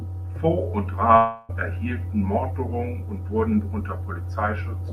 Fo und Rame erhielten Morddrohungen und wurden unter Polizeischutz